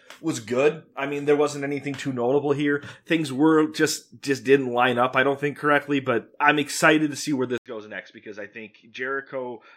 was good. I mean, there wasn't anything too notable here. Things were just just didn't line up, I don't think correctly, but I'm excited to see where this goes next because I think Jericho,